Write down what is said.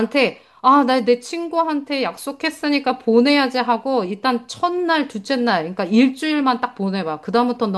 나한테 아, 나 내 친구한테 약속했으니까 보내야지 하고 일단 첫날, 둘째 날, 그러니까 일주일만 딱 보내봐. 그다음부터